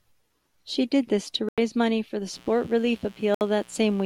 She did this to raise money for the Sport Relief appeal that same